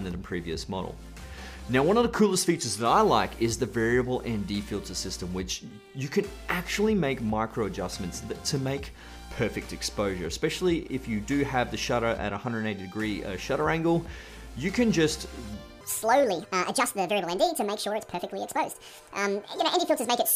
than the previous model. Now, one of the coolest features that I like is the variable ND filter system, which you can actually make micro adjustments to make perfect exposure, especially if you do have the shutter at 180 degree uh, shutter angle, you can just slowly uh, adjust the variable ND to make sure it's perfectly exposed. Um, you know, ND filters make it